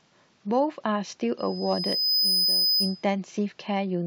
both are still awarded in the intensive care